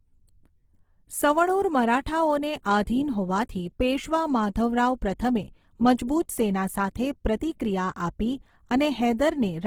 સવણુર મરાઠાઓને આધીન હોવાથી, પેશ્વા માધવરાવ પ્રથમે મજબૂત સેના સાથે પ્રતિક્રિયા આપી અને હૈદરને